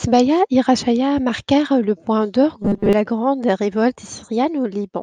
Hasbaïa et Rachaya marquèrent le point d'orgue de la grande révolte syrienne au Liban.